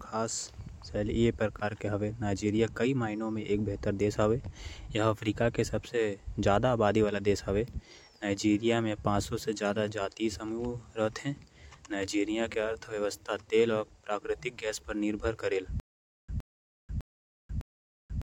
क्षेत्र हावय जेन संस्कृति अउ। व्यंजन के मिश्रण लात हावय। जेकर सबूत अनूठा मसाला मांस अउ सामग्री म मिलत हावय। जेमा कई अफ्रीकी देश के गैस्ट्रोनॉमी संस्कृति औपनिवेशिक यूरोप ले प्रभावित रिहिस।